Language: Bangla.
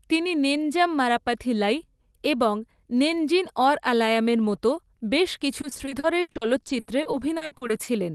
তিনি 'নেঞ্জাম মরপ্পাথিল্লাই' এবং 'নেঞ্জিল অউর আলায়াম'এর মতো বেশ কিছু শ্রীধরের চলচ্চিত্রে অভিনয় করেছিলেন।